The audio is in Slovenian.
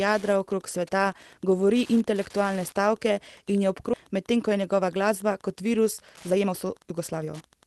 jadra okrog sveta, govori intelektualne stavke in je obkrožen medtem ko njegova glasba kot virus zajema vso Jugoslavijo?